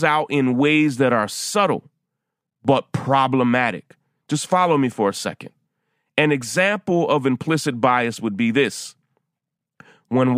out in ways that are subtle but problematic. Just follow me for a second. An example of implicit bias would be this when